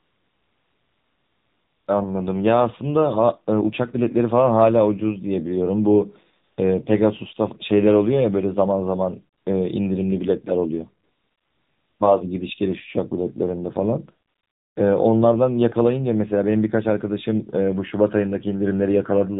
Anladım. Ya aslında a- e, uçak biletleri falan hala ucuz diye biliyorum. Bu e, Pegasus'ta şeyler oluyor ya böyle zaman zaman e, indirimli biletler oluyor. Bazı gidiş geliş uçak biletlerinde falan. E, onlardan yakalayınca mesela benim birkaç arkadaşım e, bu Şubat ayındaki indirimleri yakaladılar.